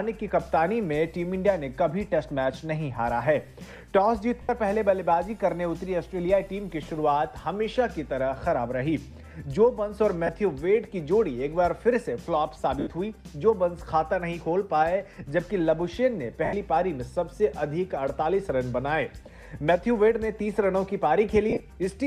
की कप्तानी में टीम इंडिया ने कभी टेस्ट मैच नहीं हारा है टॉस जीतकर पहले बल्लेबाजी करने उतरी ऑस्ट्रेलियाई टीम की शुरुआत हमेशा की तरह खराब रही जो बंस और मैथ्यू वेड की जोड़ी एक बार फिर से फ्लॉप साबित हुई जो बंस खाता नहीं खोल पाए जबकि लबुशेन ने पहली पारी में सबसे अधिक 48 रन बनाए मैथ्यू वेड ने 30 रनों की पारी खेली